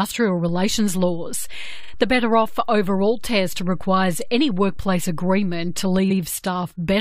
industrial relations laws. The Better Off Overall test requires any workplace agreement to leave staff better